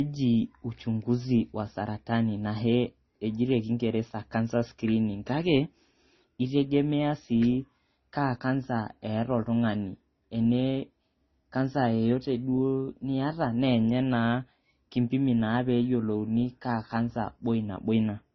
Keji uchunguzi wa saratani anahe eji te kingereza cancer screening kake, itegemea sii kaa kansa eeta oltung'ani, enee kansa yeyote duo niyata naa nye naa kimpimi naa pee eyolouni ajo kaa kansa boi nabo ina.